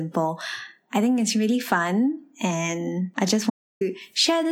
simple I think it's really fun and I just to share